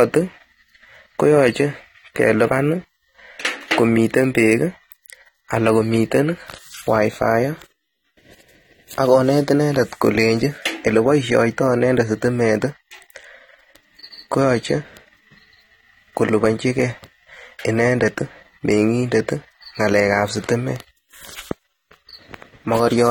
koyoche kelipan komiten, beek ana komiten WIFI ak konet inendet kolenchi ole boisioito sitimet koyoche koliponjige inendet meng'indet ngalek ab sitimet. Mogoriot